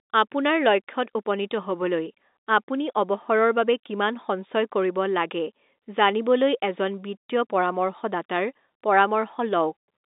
আপোনাৰ লক্ষ্যত উপনীত হ'বলৈ আপুনি অৱসৰৰ বাবে কিমান সঞ্চয় কৰিব লাগে জানিবলৈ এজন বিত্তীয় পৰামৰ্শদাতাৰ পৰামৰ্শ লওঁক।